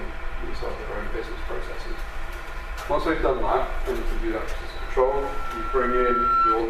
them, inside their own business processes. Once they have done that, and you to do that access control. You bring in your